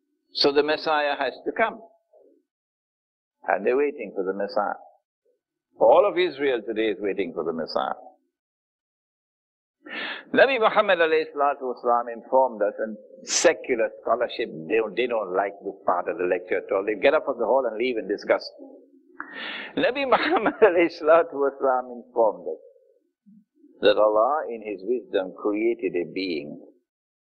So the Messiah has to come. And they're waiting for the Messiah. All of Israel today is waiting for the Messiah. Nabi Muhammad والسلام, informed us, and secular scholarship, they don't, they don't like this part of the lecture at all. They get up from the hall and leave in disgust. Nabi Muhammad والسلام, informed us that Allah, in His wisdom, created a being